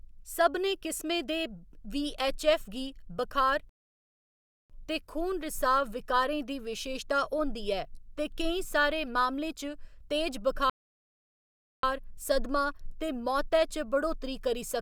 सभने किस्में दे वी.ऐच्च.ऐफ्फ. गी बखार ते खून रिसाव विकारें दी विशेशता होंदी ऐ ते केईं सारे मामलें च तेज बखार, सदमा ते मौतै च बढ़ोतरी करी